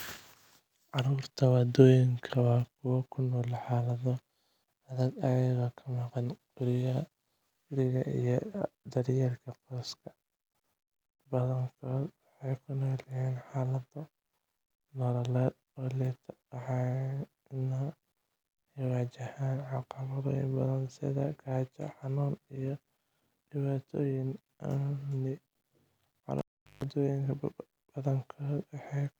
Carruurta waddooyinka waa kuwo ku nool xaalado adag, iyagoo ka maqan guriga iyo daryeelka qoyskooda. Badankood waxay ku nool yihiin xaalado nololeed oo liita, waxaana ay wajahaan caqabado badan sida gaajo, xanuuno, iyo dhibaatooyin amni. Carruurta waddooyinka badankood waxay